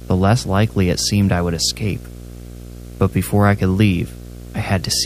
the less likely it seemed I would escape. But before I could leave, I had to see